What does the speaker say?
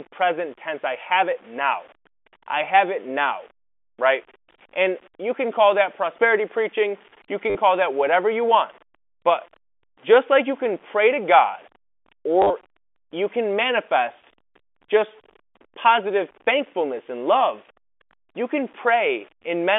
present tense. I have it now. I have it now, right? And you can call that prosperity preaching, you can call that whatever you want. But just like you can pray to God or you can manifest just positive thankfulness and love, you can pray and